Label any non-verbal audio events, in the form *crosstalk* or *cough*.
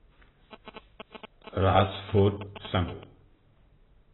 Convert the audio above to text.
*noise* raxas, fóot, sangu.